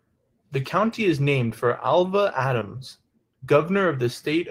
The county is named for Alva Adams, Governor of the State